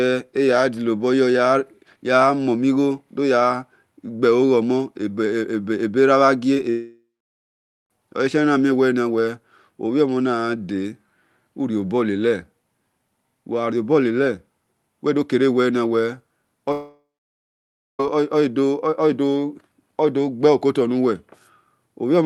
eya dilo boyo, gagha mumi gho doya gbello gho omon ebera mhen gu gie, iye ole shie obhiomen na ghe de uwi riobolele ogilodo obhiomon